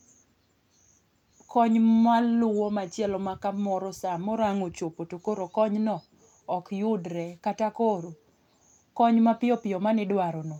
kony maluwo machielo maka moro samoro ang' ochopo to koro konyno, ok yudre kata koro kony mapiyo piyo manidwarono